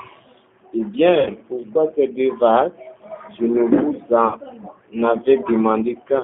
Eh bien ! pourquoi ces deux vases ? je ne vous en avais demandé qu’un.